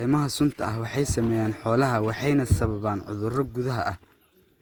Caleemaha sunta ah waxay saameeyaan xoolaha, waxayna sababaan cudurro gudaha ah.